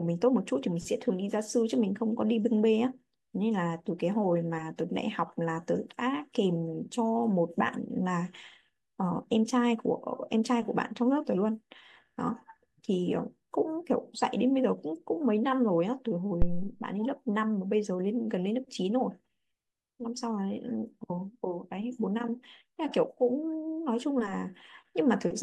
mình tốt một chút thì mình sẽ thường đi gia sư chứ mình không có đi bưng bê á nên là từ cái hồi mà từ đại học là tớ đã kèm cho một bạn là ờ, em trai của em trai của bạn trong lớp tớ luôn đó thì ờ, cũng kiểu dạy đến bây giờ cũng cũng mấy năm rồi á từ hồi bạn ấy lớp 5 mà bây giờ lên gần lên lớp 9 rồi năm sau là ồ ồ đấy bốn năm Thế là kiểu cũng nói chung là nhưng mà thực